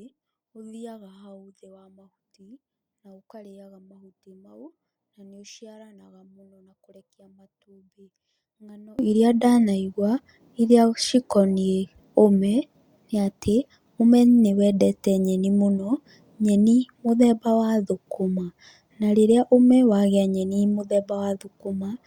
ũthiaga hau thĩ wa mahuti, na ũkarĩaga mahuti mau, na nĩ ũciaranaga mũno na kũrekia matumbĩ, ng'ano iria ndanaigwa, iria cikoniĩ ũme, nĩ atĩ ũme nĩ wendete nyeni mũno, nyeni mũthemba wa thũkũma. Na rĩrĩa ũme wagĩa nyeni mũthemba wa thũkũma,